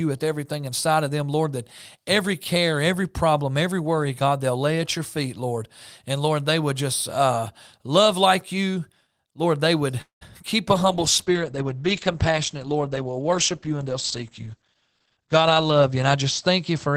with everything inside of them, Lord, that every care, every problem, every worry, God, they'll lay at your feet, Lord. And Lord, they would just, uh, uh, love like you. Lord, they would keep a humble spirit. They would be compassionate. Lord, they will worship you and they'll seek you. God, I love you and I just thank you for